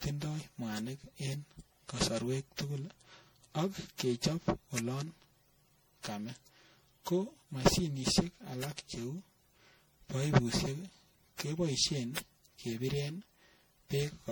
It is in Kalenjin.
tindoo mwaniik kosorweek tugl ak kechob oloon kamee, ko moshinisyek alak cheuu boibusyeek iih keboisheen kebireen beek